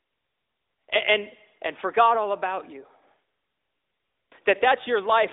and, and, and forgot all about you. That that's your life.